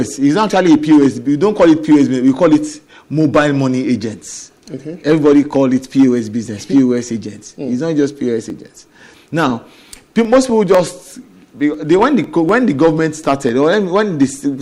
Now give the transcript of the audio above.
It's not actually a POS. We don't call it POS. We call it mobile money agents. Okay. Everybody call it POS business, POS agents. Mm. It's not just POS agents. Now, most people just they, when the when the government started or when, when they started